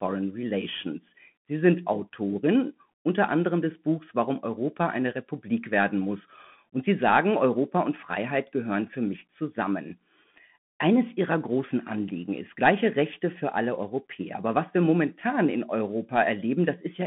Foreign Relations. Sie sind Autorin unter anderem des Buchs Warum Europa eine Republik werden muss. Und sie sagen, Europa und Freiheit gehören für mich zusammen. Eines ihrer großen Anliegen ist gleiche Rechte für alle Europäer. Aber was wir momentan in Europa erleben, das ist ja